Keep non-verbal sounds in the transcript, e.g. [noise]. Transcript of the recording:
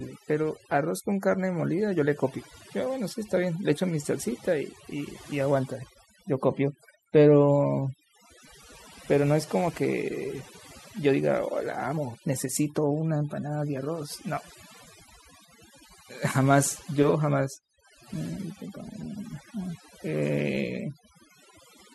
pero arroz con carne molida yo le copio. Yo, bueno, sí, está bien, le echo mi salsita y, y, y aguanta, yo copio, pero, pero no es como que yo diga, hola, amo, necesito una empanada de arroz. No, [laughs] jamás, yo jamás. Eh, me toca- ajá. Eh,